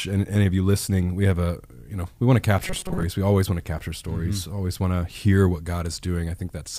any of you listening. We have a, you know, we want to capture stories. We always want to capture stories, mm-hmm. always want to hear what God is doing. I think that's